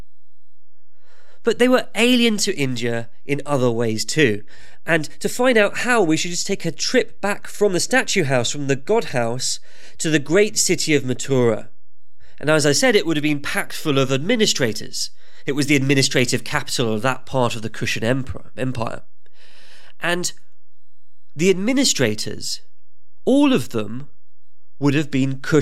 But they were alien to India in other ways too. And to find out how, we should just take a trip back from the statue house, from the god house, to the great city of Mathura. And as I said, it would have been packed full of administrators. It was the administrative capital of that part of the Kushan Empire. And the administrators all of them would have been